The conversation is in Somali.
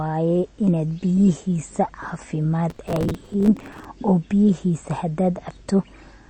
waye inad biyahiisa caafimad ay yihin oo biyahiisa hadad cabto